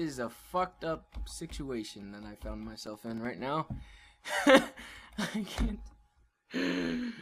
is a fucked up situation that I found myself in right now. I can't. No!